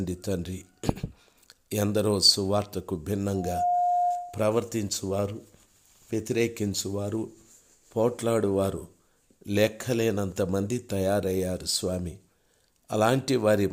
తండ్రి ఎందరో సువార్తకు భిన్నంగా ప్రవర్తించువారు వ్యతిరేకించువారు పోట్లాడువారు లెక్కలేనంతమంది తయారయ్యారు స్వామి అలాంటి వారి